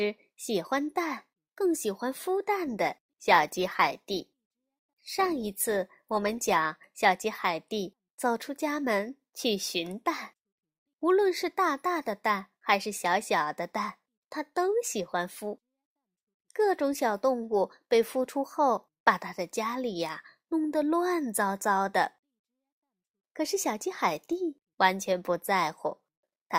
只喜欢蛋、更喜欢孵蛋的小鸡海蒂。上一次我们讲小鸡海蒂走出家门去寻蛋，无论是大大的蛋还是小小的蛋，它都喜欢孵。各种小动物被孵出后，把它的家里呀弄得乱糟糟的。可是，小鸡海蒂完全不在乎，它